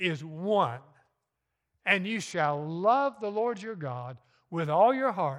is one, and you shall love the Lord your God with all your heart,